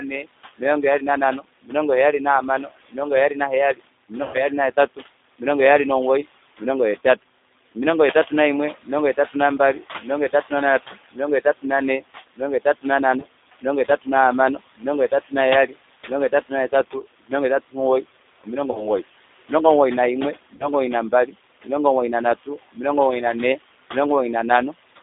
nanhee omilongo heyali nanhano omilongo heyali nahamano omilongo heyali naheyali omilongo heyali nahetatu omilongo heyali nomugoyi omilongo hetatu omilongo hetatu naimwe omilongo hetatu nambali omilongo hetatu nanhatu omilongo hetatu nanhee omilongo hetatu nanhano omilongo hetatu nahamano omilongo hetatu naheyali omilongo hetatu nahetatu omilongo hetatu nomugoyi omilongo omugoyi omilongo omugoyi naimwe omilongo omugoyi nambali omilongo omugoyi nanhatu omilongo mugoyi nanhee omilongo omugoyi nanhano